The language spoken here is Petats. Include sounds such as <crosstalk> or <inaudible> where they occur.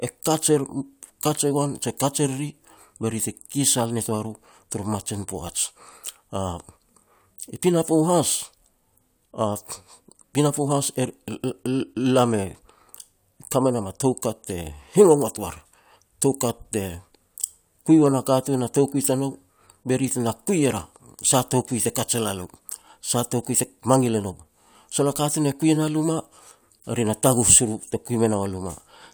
e kaj e <hesitation> ruru, e kaj e goan, e kaj e riri, be ri te kikisal nitoa ru tara mamajin a poaj. <hesitation> I pinapo has <hesitation> pinapo has e <hesitation> lam e ka me nam a toukat te hi ngotngot war toukat te kui me na katun a toukui tanou, be ri te na kui er a sah toukui te kaj e la lou, sah toukui te mangil e nou. Sol a katun e kui na luma, ri na tAguh si ru te kui me nou a luma,